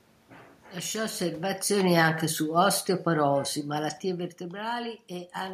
Lasciò osservazioni anche su osteoporosi, malattie vertebrali e